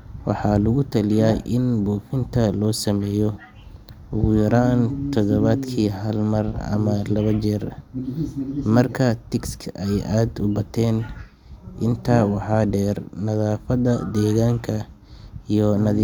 Waxaa lagu taliyaa in buufinta la sameeyo ugu yaraan todobaadkii hal mar ama laba jeer marka ticks ay aad u bateen. Intaa waxaa dheer, nadaafadda deegaanka iyo